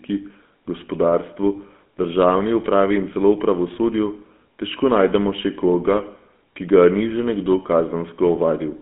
gospodarstvu, državni upravi in celo v pravosodju težko najdemo še koga, ki ga ni že nekdo kazensko ovadil.